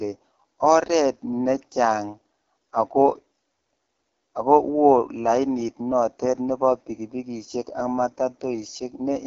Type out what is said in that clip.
oreet nechang ak kowoo lainit notet nebo pikipikisiek ak matatoisiek ne